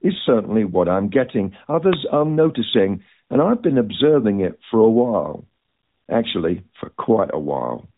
is certainly what I'm getting. Others are noticing, and I've been observing it for a while. Actually, for quite a while.